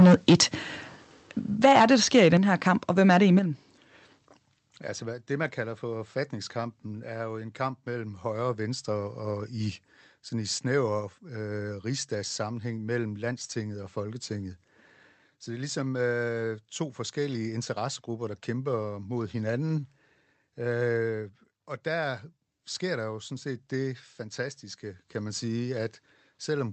1901. Hvad er det, der sker i den her kamp, og hvem er det imellem? Altså det, man kalder for forfatningskampen, er jo en kamp mellem højre og venstre, og i, sådan i snæver øh, rigsdags sammenhæng mellem landstinget og folketinget. Så det er ligesom øh, to forskellige interessegrupper, der kæmper mod hinanden. Øh, og der sker der jo sådan set det fantastiske, kan man sige, at selvom